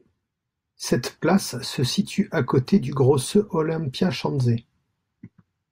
Cette place se situe à côté du Große Olympiaschanze.